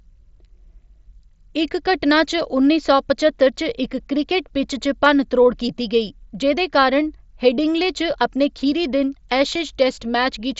इक घटना च उन्नी सौ पचत्तर च इक क्रिकेट पिच च भन्न त्रोड़ कीती गेई, जेह्‌दे कारण हेडिंग्ले च अपने खीरी दिन एशेज टेस्ट मैच गी